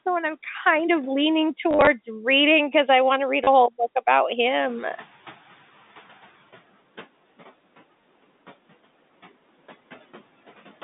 the one I'm kind of leaning towards reading because I want to read a whole book about him.